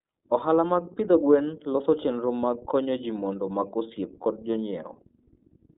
Ohala mag pidho gwen loso chenro mag konyo ji mondo omak osiep gi jonyiewo.